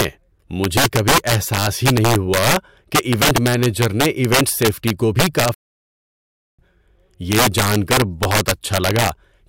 مجھے کبھی احساس ہی نہیں ہوا کہ ایونٹ مینیجر نے ایونٹ سیفٹی کو بھی کافی یہ جان کر بہت اچھا لگا